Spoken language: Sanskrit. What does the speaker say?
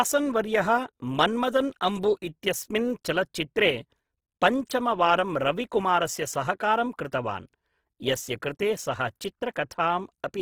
हासन् वर्यः मन्मदन् अम्बु इत्यस्मिन् चलच्चित्रे पञ्चमवारं रविकुमारस्य सहकारं कृतवान्, यस्य कृते सः चित्रकथाम् अपि